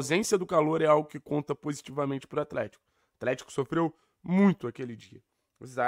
ausência do calor é algo que conta positivamente pro Atlético. O Atlético sofreu muito aquele dia, sabe?